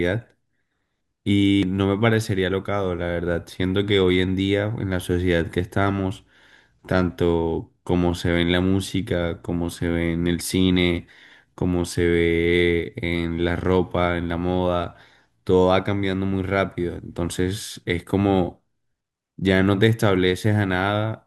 Y no me parecería locado, la verdad. Siento que hoy en día, en la sociedad que estamos, tanto como se ve en la música, como se ve en el cine, como se ve en la ropa, en la moda, todo va cambiando muy rápido. Entonces es como ya no te estableces a nada